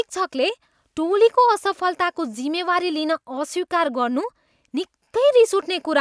प्रशिक्षकले टोलीको असफलताको जिम्मेवारी लिन अस्वीकार गर्नु निकै रिस उठ्ने कुरा